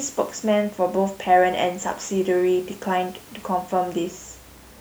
spokesman for both parent and subsidiary declined to confirm this